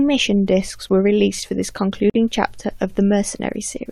mission disks were released for this concluding chapter of the "Mercenary" series.